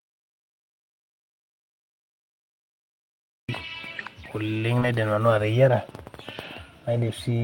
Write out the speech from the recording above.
aidim nanu ateyiara naidim sii